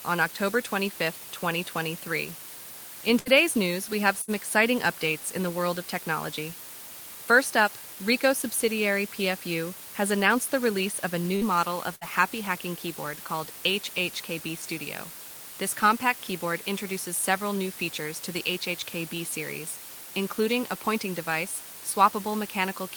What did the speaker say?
on October 25th, 2023. In today's news, we have some exciting updates in the world of technology. First up, Ricoh subsidiary PFU has announced the release of a new model of the Happy Hacking keyboard called HHKB Studio. This compact keyboard introduces several new features to the HHKB series, including a pointing device, swappable mechanical